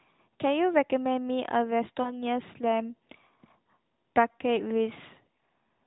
Can YOU recommend Me A Restaurant near Slim Barracks Rise